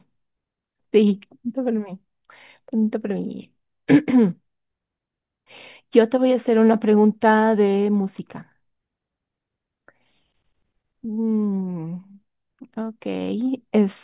Sí. punto para mí. Pregunta para mí. Yo te voy a hacer una pregunta de música. Mm, ok.